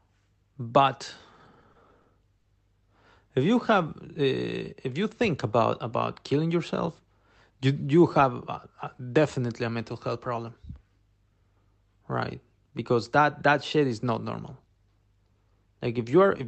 But if you have, uh, if you think about about killing yourself, you you have a, a, definitely a mental health problem, right? Because that that shit is not normal. Like if you are if